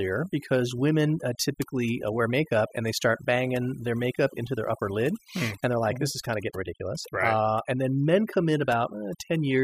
earlier because women typically wear makeup and they start banging their makeup into their upper lid, mm. and they're like, hmm. "This is kind of getting ridiculous." Right. and then and men come in about eh, 10 years